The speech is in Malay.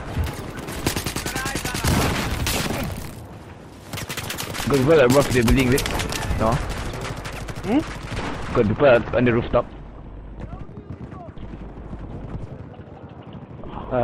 The people above the building, is it? No. Hmm? Got people on the rooftop.